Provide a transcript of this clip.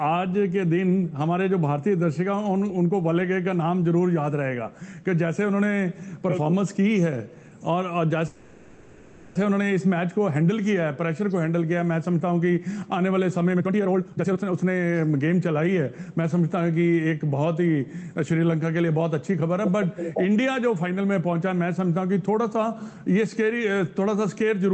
आज के दिन हमारे जो भारतीय दर्शक उन उनको वलेगे का नाम ज़रूर याद रहेगा कि जैसे उन्होंने परफॉर्मेंस की है और जैसे उन्होंने इस मैच को हैंडल किया है प्रेशर को हैंडल किया है मैं समझता हूँ कि आने वाले समय में ट्वेंटी ईयर ओल्ड जैसे उसने, उसने गेम चलाई है मैं समझता हूँ कि एक बहुत ही श्रीलंका के लिए बहुत अच्छी खबर है बट इंडिया जो फाइनल में पहुँचा मैं समझता हूँ कि थोड़ा सा ये स्केरी थोड़ा सा स्केयर